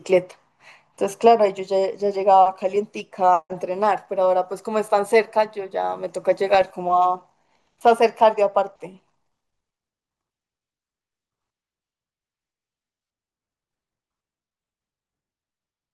bicicleta. Entonces, claro, ahí yo ya, ya llegaba calientica a entrenar, pero ahora pues como es tan cerca, yo ya me toca llegar como a, o sea, hacer cardio aparte.